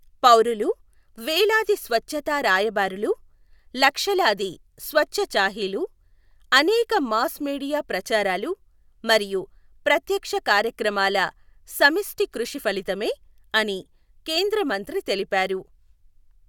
పౌరులు, వేలాది స్వచ్ఛతా రాయబారులు, లక్షలాది స్వచ్ఛచాహిలు, అనేక మాస్ మీడియా ప్రచారాలు మరియు ప్రత్యక్ష కార్యక్రమాల సమిష్టి కృషి ఫలితమే అని కేంద్ర మంత్రి తెలిపారు.